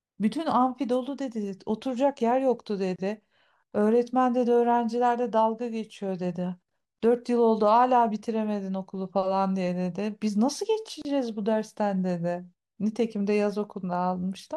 Bütün amfi dolu dedi. Oturacak yer yoktu dedi. Öğretmen dedi öğrencilerde dalga geçiyor dedi. Dört yıl oldu hala bitiremedin okulu falan diye dedi. Biz nasıl geçeceğiz bu dersten dedi. Nitekim de yaz okuluna almıştım